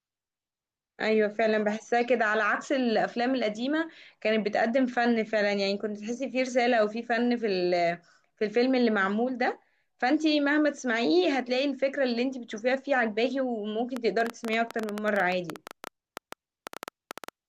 ايوه فعلا بحسها كده على عكس الافلام القديمه كانت بتقدم فن فعلا يعني كنت تحسي في رساله او في فن في ال- في الفيلم اللي معمول ده فانتي مهما تسمعيه هتلاقي الفكره اللي انتي بتشوفيها فيه عجباكي وممكن تقدري تسمعيه اكتر من مره عادي